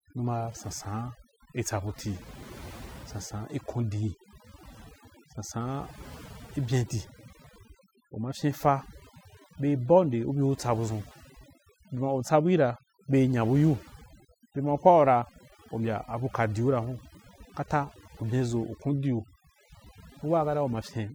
numa ra sansan i tsa bu tii sansan i kon dii, sansan i byendi, u ma fyen fa beri bau nde u bi tsa budʒun u ma tsa bui ra be nya bu yiu bema hwau ra u mbya abu ka diu rahun kata u byenʒo u kon diu bu baa kata u ma fyen